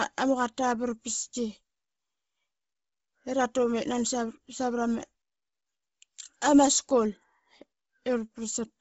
quata diip magat da ratmatna qi ira